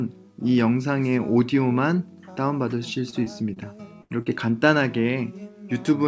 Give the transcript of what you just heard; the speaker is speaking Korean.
이 영상의 오디오만 다운받으실 수 있습니다. 이렇게 간단하게 유튜브에